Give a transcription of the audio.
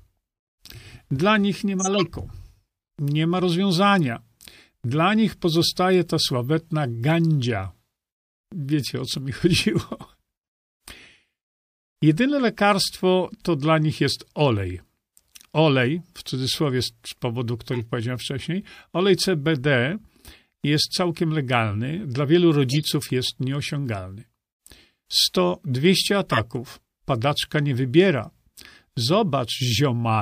Dla nich nie ma leku, nie ma rozwiązania. Dla nich pozostaje ta sławetna gandzia. Wiecie o co mi chodziło. Jedyne lekarstwo to dla nich jest olej. Olej, w cudzysłowie z powodu, który powiedziałem wcześniej, olej CBD, jest całkiem legalny, dla wielu rodziców jest nieosiągalny. 100-200 ataków, padaczka nie wybiera. Zobacz, ziomalu,